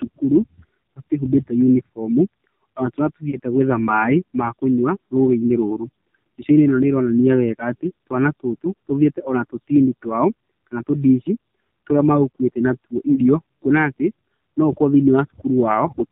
cukuru tũrĩa twĩhumbĩte uniform ona tũrĩa tũthiĩte gwetha maĩ ma kũnywa rũwĩ-inĩ rũrũ. Mbica ĩno nĩ ĩronania wega atĩ twana tũtũ, tuthiĩte ona tũtini twao kana tũndici turĩa megũkuĩte natuo ĩrio kwona atĩ, no gũkorwo thĩina wa cukuru wao gũtirĩ